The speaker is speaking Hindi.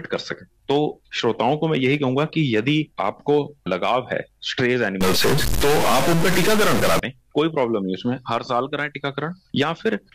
कर सके तो श्रोताओं को मैं यही कहूंगा कि यदि आपको लगाव है स्ट्रेज एनिमल से तो आप उनका टीकाकरण करा दें कोई प्रॉब्लम नहीं उसमें हर साल कराएं टीकाकरण या फिर